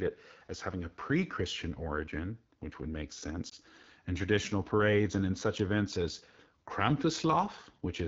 as having a pre-Christian origin, which would make sense, in traditional parades and in such events as Krampuslauf, which